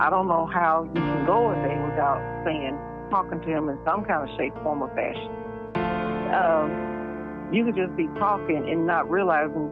I don't know how you can go a day without saying talking to him in some kind of shape, form or fashion. Um, you could just be talking and not realizing